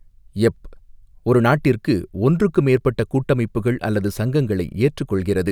எப், ஒரு நாட்டிற்கு ஒன்றுக்கு மேற்பட்ட கூட்டமைப்புகள் அல்லது சங்கங்களை ஏற்றுக்கொள்கிறது.